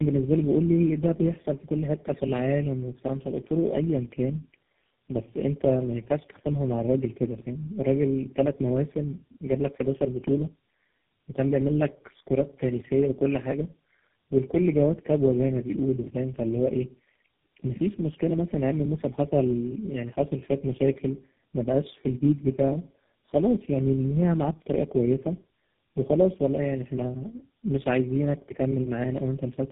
بالنسبة لي بيقول لي ده بيحصل في كل حتة في العالم وبتاع مش عارف. قلت له أيا كان بس أنت ما ينفعش تختمها مع الراجل كده فاهم الراجل تلات مواسم جاب لك 11 بطولة وكان بيعمل لك سكورات تاريخية وكل حاجة والكل جواد كبوة زي ما بيقولوا فاهم فاللي هو إيه مفيش مشكلة مثلا يا عم موسم حصل يعني حصل شوية مشاكل ما بقاش في البيك بتاعه خلاص يعني ننهيها معاه بطريقة كويسة وخلاص والله يعني احنا مش عايزينك تكمل معانا او انت مش عايز